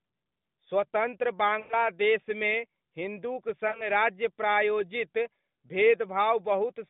स्वतन्त्र बाङ्ग्लादेशमे हिन्दूक राज्य प्रायोजित भेदभाव बहुत